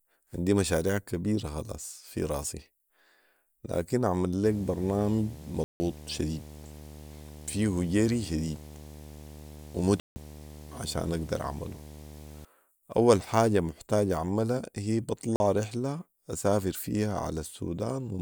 عندي مشاريع كبيره خلاص في راسي ، لكن اعمل ليك برنامج مضغوط شديد فيه جري شديد ومتعب عشان اقدر اعمله اول حاجه محتاج اعملها هي بطلع رحله اسافر فيها علي السودان